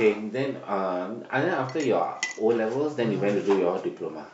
then um and then after your O-levels then you went to do your diploma